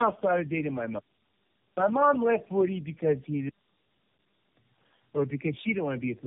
started dating my mom. my mom left Woody because he didn't Or because she didn't want to be a